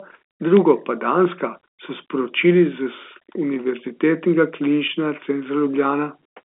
drugo pa Danska, so sporočili z Univerzitetnega kliničnega centra Ljubljana.